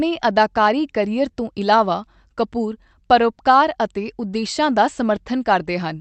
ਅਦਾਕਾਰੀ ਕਰੀਅਰ ਤੋਂ ਇਲਾਵਾ, ਕਪੂਰ ਪਰਉਪਕਾਰ ਅਤੇ ਉਦੇਸ਼ਾਂ ਦਾ ਸਮਰਥਨ ਕਰਦੇ ਹਨ।